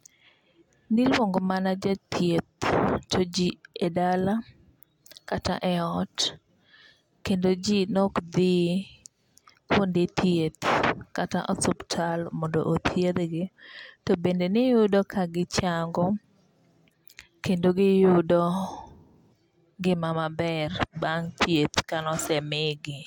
niluongo mama jathieth to ji e dala kata e ot. Kendo ji nok dhi kuonde thieth kata osuptal mondo othiedh gi. To bende niyudo ka gichango kendo giyudo ngima maber bang' thieth kanosemigi.